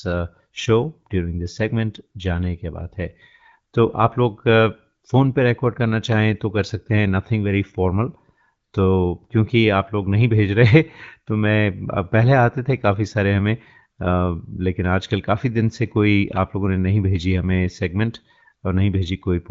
show during this segment जाने के बाद है तो आप लोग फ़ोन uh, पे रिकॉर्ड करना चाहें तो कर सकते हैं नथिंग वेरी फॉर्मल तो क्योंकि आप लोग नहीं भेज रहे तो मैं पहले आते थे काफ़ी सारे हमें आ, लेकिन आजकल काफ़ी दिन से कोई आप लोगों ने नहीं भेजी हमें सेगमेंट और नहीं भेजी कोई